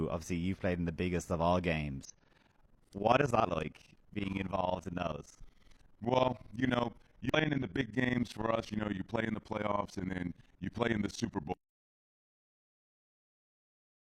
obviously, you've played in the biggest of all games. What is that like being involved in those? Well, you know, you the big games for us, you know, you play in the playoffs and then you play in the Super Bowl, know,